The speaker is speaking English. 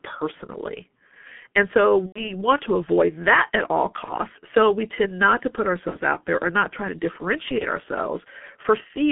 personally. And so we want to avoid that at all costs. So we tend not to put ourselves out there or not try to differentiate ourselves for fear